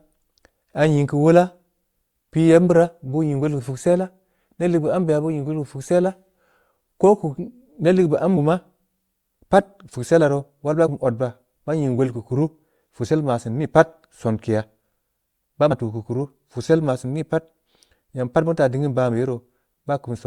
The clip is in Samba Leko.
yan nying keu wola. npii yebmn beura, boo nying wol keu puksella, neb ligeu beh ambe beuraa boo nying wol keu puksella. ko keu neb ligue beh ambe maa. pat puksella roo. wal ba kum odba. baa nying wol keu keu kuru, puksel maa seun nii pat, sonkeya, baa tuu keu kuru. puksel maa seun nii pat, nyam pat meu teu taa dingin baan beh ye roo. baa kum